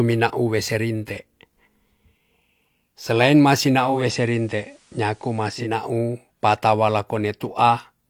mina uwe serinte selain ma sina uwe serinte nyaku ma sinau pata wala kone tua